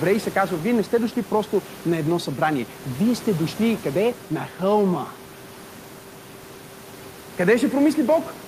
Евреи се казва, вие не сте дошли просто на едно събрание. Вие сте дошли къде? На хълма. Къде ще промисли Бог?